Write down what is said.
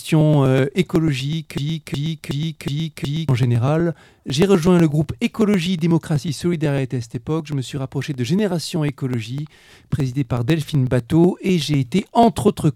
questions euh, écologiques, en général. J'ai rejoint le groupe Écologie, Démocratie, Solidarité à cette époque. Je me suis rapproché de Génération Écologie, présidé par Delphine Bateau, et j'ai été, entre autres